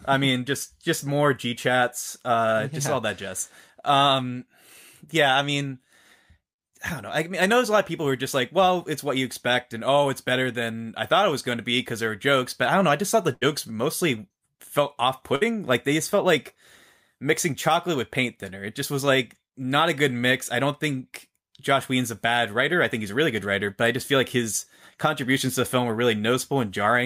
I mean, just just more G chats. Uh, yeah. just all that jazz. Um, yeah. I mean, I don't know. I mean, I know there's a lot of people who are just like, well, it's what you expect, and oh, it's better than I thought it was going to be because there were jokes. But I don't know. I just thought the jokes mostly felt off-putting. Like they just felt like mixing chocolate with paint thinner. It just was like not a good mix. I don't think Joss Whedon's a bad writer. I think he's a really good writer, but I just feel like his contributions to the film were really noticeable and jarring.